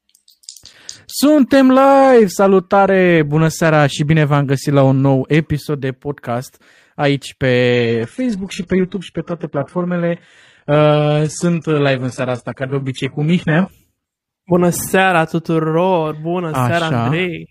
Suntem live! Salutare, bună seara și bine v-am găsit la un nou episod de podcast aici pe Facebook și pe YouTube și pe toate platformele. Uh, sunt live în seara asta, ca de obicei, cu Mihnea. Bună seara tuturor! Bună Așa. seara, Andrei!